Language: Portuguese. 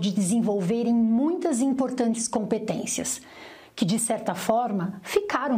de desenvolverem muitas importantes competências, que de certa forma ficaram